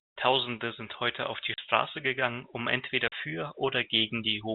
Tausende sind heute auf die Straße gegangen, um entweder für oder gegen die